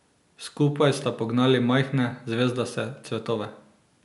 Skupaj sta pognali majhne, zvezdaste cvetove.